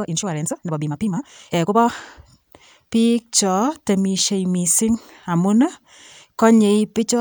nebo [insurance] Kobo biik chaan temisiet missing amuun ii yaan temisiet